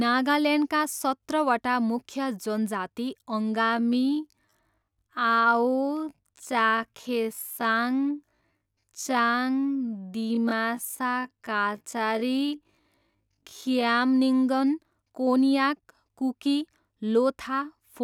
नागाल्यान्डका सत्रवटा मुख्य जनजाति अङ्गामी, आओ, चाखेसाङ, चाङ, दिमासा काचारी, खिआम्निङ्गन, कोन्याक, कुकी, लोथा,